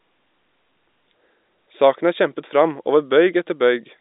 Saken er kjempet fram over bøyg etter bøyg.